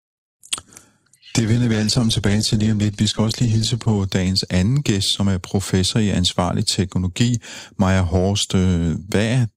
det vender vi alle sammen tilbage til lige om lidt. Vi skal også lige hilse på dagens anden gæst, som er professor i ansvarlig teknologi, Maja Horst. Øh, hvad er